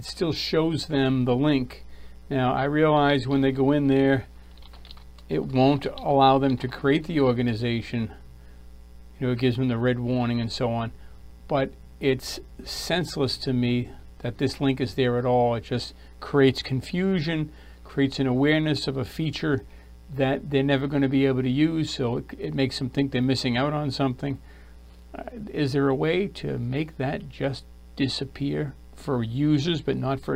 it still shows them the link. Now, I realize when they go in there, it won't allow them to create the organization. You know, it gives them the red warning and so on. But it's senseless to me that this link is there at all. It just creates confusion, creates an awareness of a feature that they're never going to be able to use, so it, it makes them think they're missing out on something. Uh, is there a way to make that just disappear for users but not for